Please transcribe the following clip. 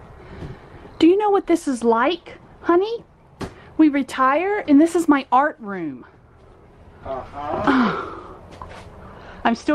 Do you know what this is like, honey? We retire, and this is my art room. Uh-huh. I'm still